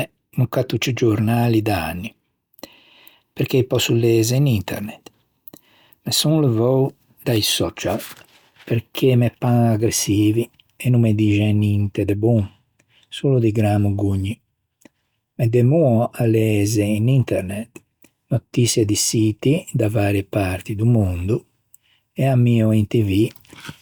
no accatto ciù giornali da anni perché î pòsso leze in internet. Me son levou da-i social perché me pan aggressivi e no me dixen ninte de bon. Son di gran mogogni. Me demoo à leze in internet notiçie di siti da varie parti do mondo e ammio in tv